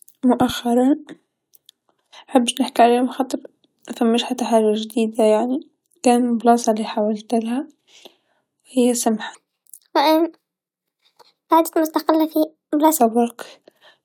مؤخرا، حبش نحكي عليهم خاطر مافماش حتى حاجه جديدا يعني، كان بلاصه لحولتلها هي سمحا، قعدت مستقله في بلاصه برك